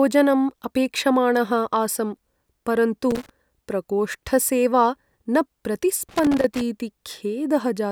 भोजनम् अपेक्षमाणः आसम्, परन्तु प्रकोष्ठसेवा न प्रतिस्पन्दतीति खेदः